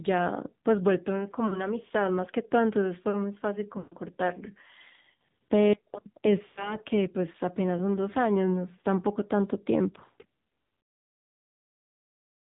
ya, pues vuelto como una amistad más que todo, entonces fue muy fácil como cortarlo. Pero esa que pues apenas son dos años, no es tampoco tanto tiempo.